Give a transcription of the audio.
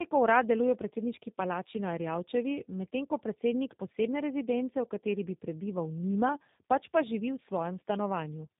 urad deluje v predsedniški palači na Erjavčevi, medtem ko predsednik posebne rezidence, v kateri bi prebival, nima, pač pa živi v svojem stanovanju.